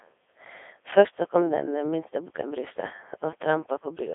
Først så kom den minste bukken Bruse og trampa på brua.